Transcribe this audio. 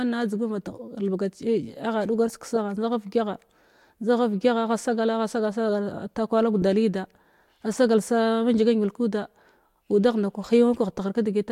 adzugur-elbe agha ɗugars kəssagha njda gha vegyagha njdaghav gyagha sagala agha agha takwala guda lida a sagal saa mangiga ngil kuda budgah ndakwa heyumna kagh teghr